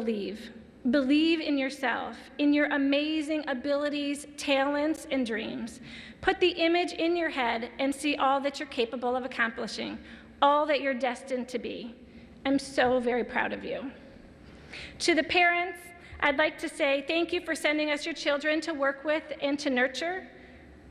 believe. Believe in yourself, in your amazing abilities, talents, and dreams. Put the image in your head and see all that you're capable of accomplishing, all that you're destined to be. I'm so very proud of you. To the parents, I'd like to say thank you for sending us your children to work with and to nurture.